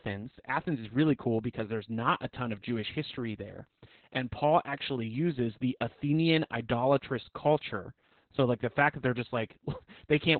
Athens. Athens is really cool because there's not a ton of Jewish history there. And Paul actually uses the Athenian idolatrous culture. So, like the fact that they're just like they can't